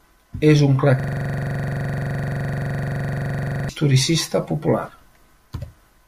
És un clar historicista popular.